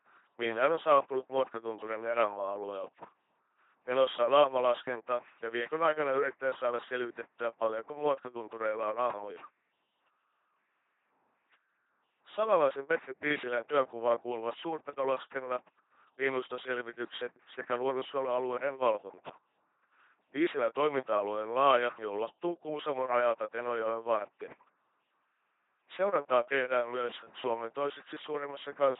mihin hän on saapunut Muotkatunturin erämaa-alueelta. Menossa on ahmalaskenta ja viikon aikana yritetään saada selvitettyä paljonko muotkatuntureilla on ahmoja. Salalaisen Petri Piisilän työnkuvaan kuuluvat suurpetolaskennat, linnustoselvitykset sekä luonnonsuojelualueiden valvonta. Piisilän toiminta alueen laaja joulottuu ulottuu Kuusamon rajalta Tenojoen varteen. Seurantaa tehdään myös Suomen toiseksi suurimmassa